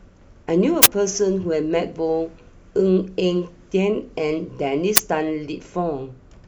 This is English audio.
I knew a person who has met both Ng Eng Teng and Dennis Tan Lip Fong